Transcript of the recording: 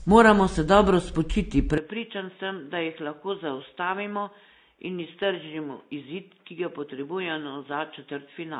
Moramo se dobro spočiti, prepričan sem, da jih lahko zaustavimo in iztržimo izid, ki ga potrebujemo za četrtfinale.